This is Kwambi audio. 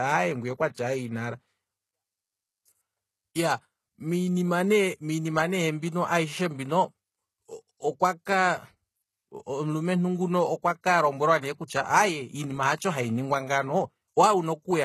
aye ngwiya okwati aaye inaala, iyaa, miinima ne ayishe mbino, okwaka, omulumentu nguno okwaka lombwelwa ne kutya aye iinima hatsho hayi ningwa ngano, owali wuna okuya